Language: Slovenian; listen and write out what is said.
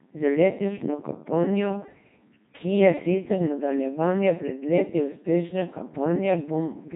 Z letošnjo kampanjo, ki je sicer nadaljevanje pred leti uspešne kampanje Bom